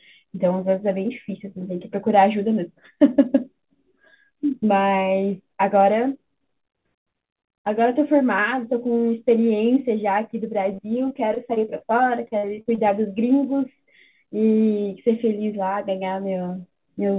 Então, às vezes é bem difícil, assim, tem que procurar ajuda mesmo. Mas agora, agora eu tô formada, tô com experiência já aqui do Brasil, quero sair para fora, quero ir cuidar dos gringos e ser feliz lá, ganhar meu, meu,